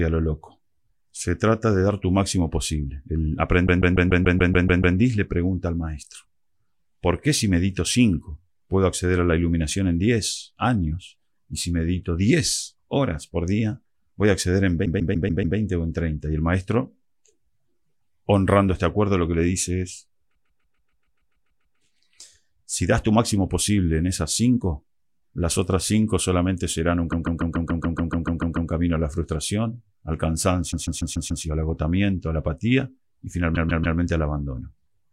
y a lo loco. Se trata de dar tu máximo posible. El aprendiz le pregunta al maestro, ¿por qué si medito cinco puedo acceder a la iluminación en diez años? Y si medito diez horas por día, voy a acceder en veinte o en treinta. Y el maestro, honrando este acuerdo, lo que le dice es, si das tu máximo posible en esas cinco, las otras cinco solamente serán un camino a la frustración, al cansancio, al agotamiento, a la apatía, y finalmente al abandono.